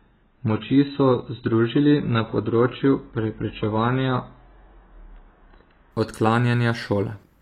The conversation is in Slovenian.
Moči so združili na področju preprečevanja odklanjanja šole.